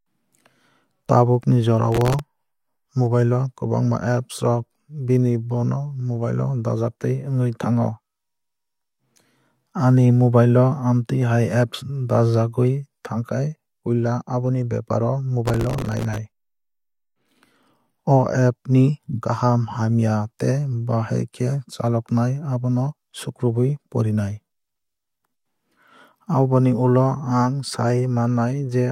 Tabuk jorao mobile o kwbangma apps rok bini bo no mobile o dajatwui wngwui thango. Ani mobile o amtwui hai apps dajagwui thangkhai puila aboni bepar o mobile o nainai. O app ni kaham hamya tei bahai khe chalognai abono sukrubui porinai. Aboni ulo ang sai manai je